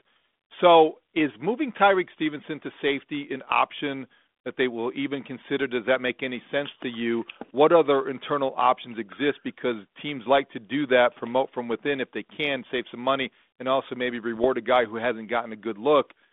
So, is moving Tyrique Stevenson to safety an option that they will even consider? Does that make any sense to you? What other internal options exist? Because teams like to do that, promote from within if they can, save some money, and also maybe reward a guy who hasn't gotten a good look.